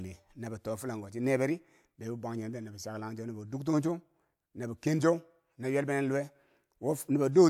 kile nabo too filang ko chi nebe ri nabi bwanchinenten nabi chaklangcho ductoncho nabi kencho na nywel bi nen luwe wof nubo doutiyi